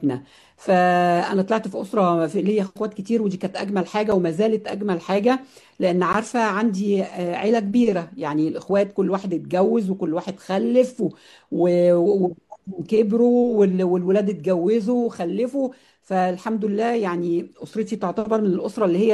فأنا طلعت في أسرة في ليا أخوات كتير ودي كانت أجمل حاجة وما زالت أجمل حاجة لأن عارفة عندي آه، عيلة كبيرة يعني الأخوات كل واحد اتجوز وكل واحد خلف و- و- و- وكبروا وال- والولاد اتجوزوا وخلفوا فالحمد لله يعني أسرتي تعتبر من الأسرة اللي هي